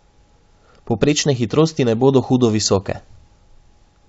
Povprečne hitrosti ne bodo hudo visoke.